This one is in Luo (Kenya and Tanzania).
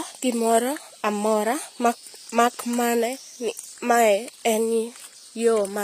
gimoro amora mak mana ni mae e yoo mar